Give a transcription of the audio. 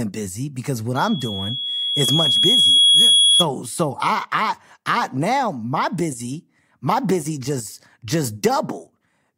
busy because what I'm doing is much busier. Yeah. So, so I, I, I, now my busy, my busy just, just double